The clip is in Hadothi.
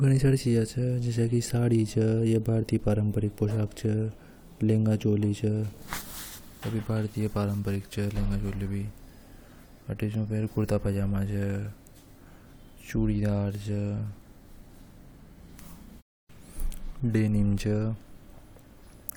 गनी सारी चीजा च जैसे की साड़ी च लेंगे चोली च भारतीय पारंपरिक पोशाक से लहंगा चोली से कभी भारतीय पारंपरिक चलेंगे कुर्ता पजामा चूड़ीदार च।